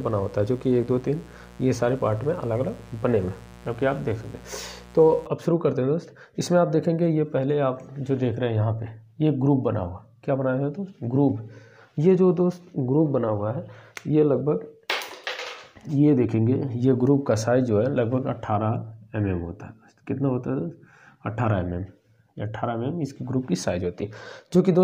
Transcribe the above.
बना होता है जो कि एक दो तीन ये सारे पार्ट में अलग अलग बने हुए हैं आप देख सकते हैं तो अब शुरू करते हैं दोस्त इसमें आप देखेंगे ये पहले आप जो देख रहे हैं यहाँ पर ये ग्रुप बना हुआ क्या बनाया है दोस्त ग्रुप ये जो दोस्त ग्रुप बना हुआ है ये लगभग ये देखेंगे ये ग्रुप का साइज जो है लगभग अट्ठारह एम mm होता है कितना होता है अट्ठारह एम एम अट्ठारह एम इसके ग्रुप की साइज होती है जो कि